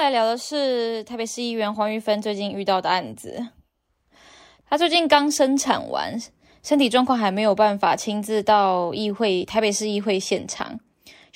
来聊的是台北市议员黄玉芬最近遇到的案子，她最近刚生产完。身体状况还没有办法亲自到议会台北市议会现场